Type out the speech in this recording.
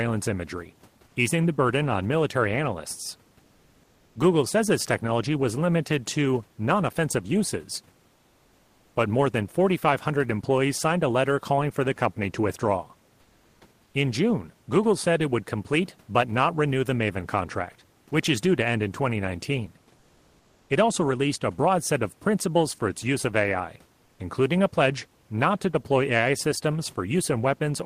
surveillance imagery, easing the burden on military analysts. Google says its technology was limited to non offensive uses, but more than 4,500 employees signed a letter calling for the company to withdraw. In June, Google said it would complete but not renew the Maven contract, which is due to end in 2019. It also released a broad set of principles for its use of AI, including a pledge not to deploy AI systems for use in weapons